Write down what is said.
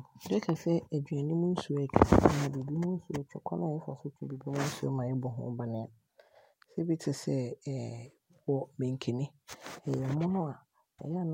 Bɛkasɛ aduane mu nsuo ɔɔtwe anaa biribi mu nsuo ɔɔtwe a, kwane a bɛfa so twe biribi mu nsuo ma ɛbɔ ho bane a, sɛ ebi te sɛ mankani ɛyɛ mono a ɛyɛ a